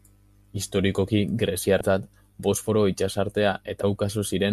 Historikoki, greziarrentzat Bosforo itsasartea eta Kaukaso ziren